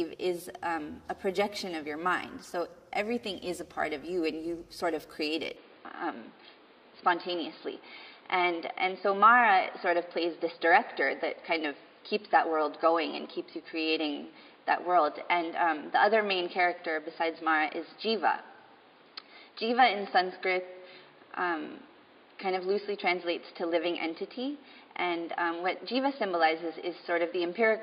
is um, a projection of your mind. So everything is a part of you, and you sort of create it um, spontaneously. And and so Mara sort of plays this director that kind of keeps that world going and keeps you creating that world. And um, the other main character besides Mara is Jiva. Jiva in Sanskrit um, kind of loosely translates to living entity. And um, what jiva symbolizes is sort of the empirical